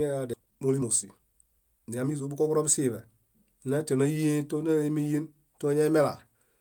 adilo molemosi meamizo búkoġuromi siiḃe, nañatianayiẽe tonañaemeyíen toeñamelaa,